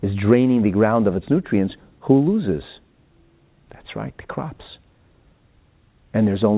is draining the ground of its nutrients, who loses? That's right, the crops. And there's